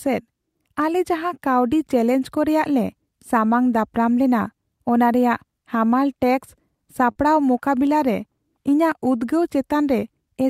ᱥᱮᱫ, ᱟᱞᱮ ᱡᱟᱦᱟᱸ ᱠᱟᱹᱣᱰᱤ ᱪᱮᱹᱞᱮᱧᱡ ᱠᱚ ᱨᱮᱭᱟᱜ ᱞᱮ ᱥᱟᱢᱟᱝ ᱫᱟᱯᱨᱟᱢ ᱞᱮᱱᱟ ᱚᱱᱟ ᱨᱮᱭᱟᱜ ᱦᱟᱢᱟᱞ ᱴᱮᱹᱠᱥ ᱥᱟᱯᱲᱟᱣ ᱢᱳᱠᱟᱵᱤᱞᱟᱨᱮ ᱤᱧᱟᱹᱜ ᱩᱫᱜᱟᱹᱣ ᱪᱮᱛᱟᱱ ᱨᱮ